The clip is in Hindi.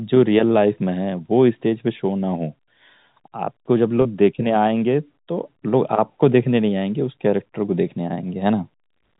जो रियल लाइफ में हैं वो स्टेज पे शो ना हो आपको जब लोग देखने आएंगे तो लोग आपको देखने नहीं आएंगे उस कैरेक्टर को देखने आएंगे है ना